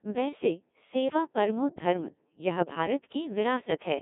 वैसे सेवा परमो धर्मः यह भारत की विरासत है।